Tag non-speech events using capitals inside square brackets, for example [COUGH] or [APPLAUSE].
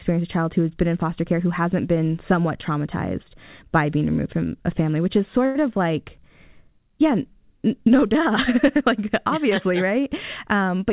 experienced a child who's been in foster care who hasn't been somewhat traumatized by being removed from a family, which is sort of like, yeah, n- no duh, [LAUGHS] like obviously, [LAUGHS] right? Um, but